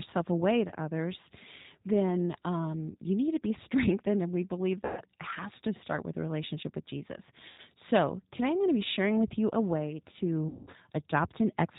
yourself away to others, then um, you need to be strengthened. And we believe that has to start with a relationship with Jesus. So today I'm going to be sharing with you a way to adopt an